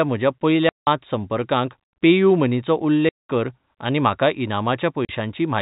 म्हज्या पयल्या पांच संपर्कांक पेयूमनी चो उल्लेख कर आनी म्हाका इनामाच्या पयशांची